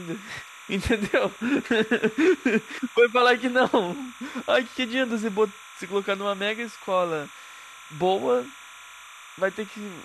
Entendeu? Vai falar que não. Ai, que adianta você bot- se colocar numa mega escola boa, vai ter que